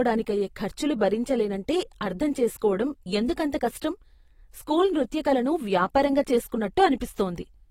నేర్చుకోడానికయ్యే ఖర్చులు భరించలేనంటే అర్థం చేసుకోవడం ఎందుకంత కష్టం? స్కూల్ నృత్య కళను వ్యాపారంగా చేస్కున్నట్టు అనిపిస్తోంది.